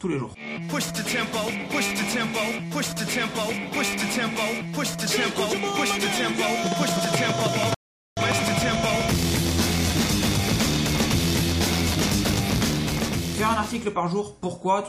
tous les jours. article par jour. Pourquoi Tout